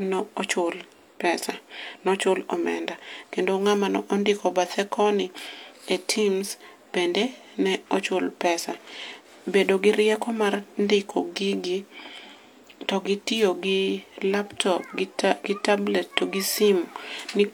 nochul pesa nochul omenda, kendo ng'ama nondiko bathe koni etims bende nochul pesa. Bedo gi rieko mar ndiko gigi to gi tiyo gi laptop, tablet kod sim